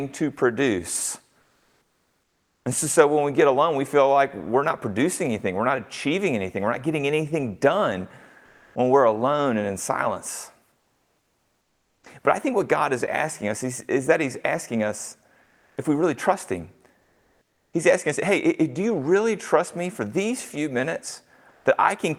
to produce. And so, so when we get alone, we feel like we're not producing anything, we're not achieving anything, we're not getting anything done when we're alone and in silence. But I think what God is asking us is, is that He's asking us if we really trust Him. He's asking us, hey, do you really trust me for these few minutes? that I can